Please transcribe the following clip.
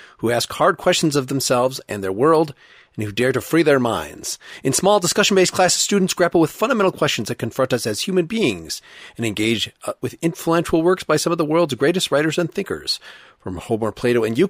who ask hard questions of themselves and their world, and who dare to free their minds. In small discussion-based classes, students grapple with fundamental questions that confront us as human beings and engage uh, with influential works by some of the world's greatest writers and thinkers, from Homer, Plato, and